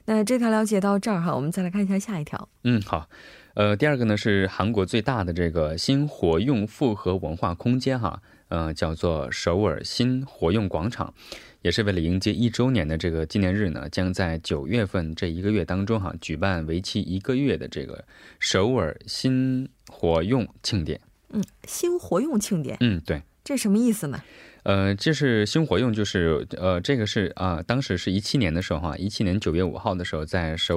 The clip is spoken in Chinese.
那这条了解到这儿哈，我们再来看一下下一条。嗯，好，呃，第二个呢是韩国最大的这个新活用复合文化空间哈，呃，叫做首尔新活用广场，也是为了迎接一周年的这个纪念日呢，将在九月份这一个月当中哈，举办为期一个月的这个首尔新活用庆典。嗯，新活用庆典。嗯，对。这什么意思呢？呃，这是新活用，就是呃，这个是啊，当时是一七年的时候哈，一七年九月五号的时候，在首